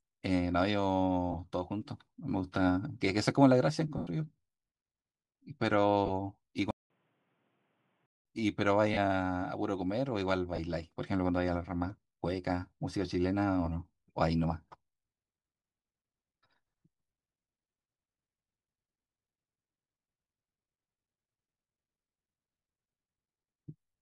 eh, no yo todo junto. Me gusta. Que, que esa es como la gracia, encuentro yo. Y Pero, y cuando, y pero vaya a puro comer o igual bailáis. Por ejemplo, cuando vaya a la rama, cueca, música chilena o no. O ahí nomás.